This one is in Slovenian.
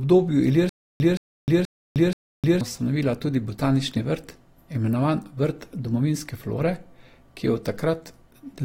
obdobju Ilirskih ustanovila tudi Botanični vrt, imenovan Vrt domovinske flore, ki od takrat